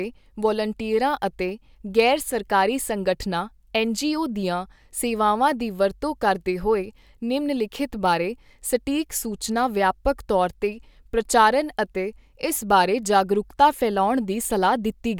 ਵਲੰਟੀਅਰਾਂ ਅਤੇ ਗ਼ੈਰ ਸਰਕਾਰੀ ਸੰਗਠਨਾਂ ਐੱਨ ਜੀ ਓ ਦੀਆਂ ਸੇਵਾਵਾਂ ਦੀ ਵਰਤੋਂ ਕਰਦੇ ਹੋਏ ਨਿਮਨਲਿਖਿਤ ਬਾਰੇ ਸਟੀਕ ਸੂਚਨਾ ਵਿਆਪਕ ਤੌਰ ਤੇ ਪ੍ਰਚਾਰਨ ਅਤੇ ਇਸ ਬਾਰੇ ਜਾਗਰੂਕਤਾ ਫੈਲਾਉਣ ਦੀ ਸਲਾਹ ਦਿੱਤੀ